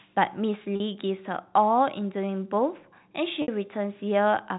but Miss Lee gives her all in doing both and she returns year